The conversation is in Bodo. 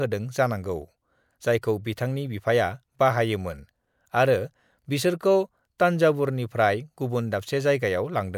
लाफाहोदों जानांगौ जायखौ बिथांनि बिफाया बाहायोमोन आरो बिसोरखौ तंजावुरनिफ्राय गुबुन दाबसे जायगायाव